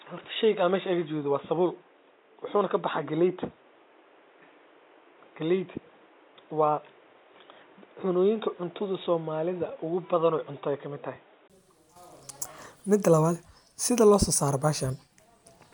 Horta sheeygan meeshan igajedo waa sabuul wuxuu na ka baxa galeed. Galeed waa cunooyinka cuntoodo Soomaalida ugu badan oo cuntooyin kamitaahay mid lawad sida loo sasaaro baashaan,